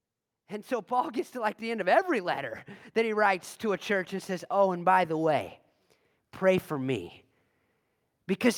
And so Paul gets to like the end of every letter that he writes to a church and says, Oh, and by the way, pray for me. Because